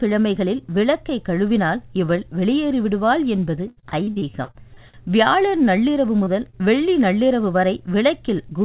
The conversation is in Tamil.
கிழமைகளில் விளக்கை கழுவினால் இவள் வெளியேறிவிடுவாள் என்பது ஐதீகம் வியாழன் நள்ளிரவு முதல் வெள்ளி நள்ளிரவு வரை விளக்கில்